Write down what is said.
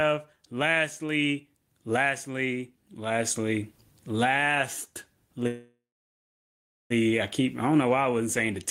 lastly, lastly, lastly, last Lee, I keep I don't know why I wasn't saying the